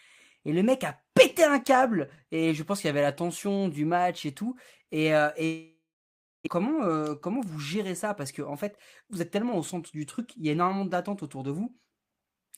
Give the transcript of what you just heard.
Et le mec a pété un câble. Et je pense qu'il y avait la tension du match et tout. Et, euh, et comment, euh, comment vous gérez ça Parce que en fait, vous êtes tellement au centre du truc. Il y a énormément d'attentes autour de vous.